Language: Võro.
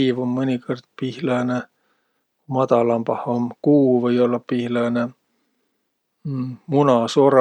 päiv um mõnikõrd pihlõnõ. Madalambah um kuu või-ollaq pihlõnõ. Munasora